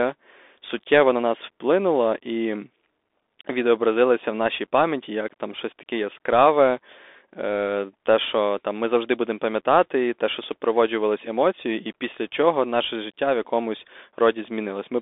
суттєво на нас вплинула і відобразилася в нашій пам'яті, як там щось таке яскраве, е, те, що там ми завжди будемо пам'ятати, те, що супроводжувалось емоцією, і після чого наше життя в якомусь роді змінилось. Ми